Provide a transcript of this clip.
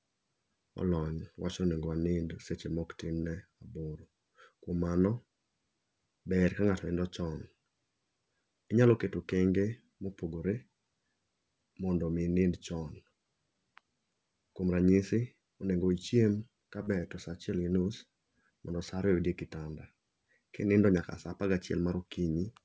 jomolony wacho ni onego wanind seche maok tin ne aboro. Kuom mano, ber ka ng'ato nindo chon. Inyalo keto okenge mopogore mondo omi inind chon. Kuom ranyisi onego ichiem kaber to sa achiel gi nus mondo sa ariyo oyudi e kitanda. Kinindo nyaka sa apagachiel mar okinyi,